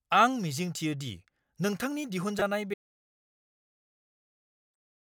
आं मिजिंथियो दि नोंथांनि दिहुनजानाय